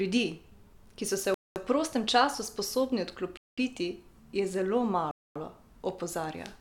Ljudi, ki so se v prostem času sposobni odklopiti, je zelo malo, opozarja.